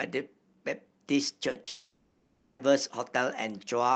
Baptist Church Rendezvous Hotel and Chuan